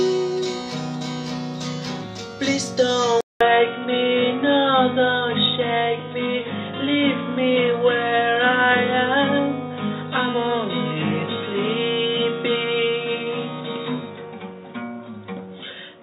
Please don't wake me, no, don't shake me.